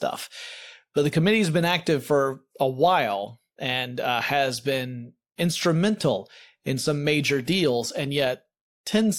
stuff. But the committee's been active for a while and uh, has been instrumental in some major deals and yet tends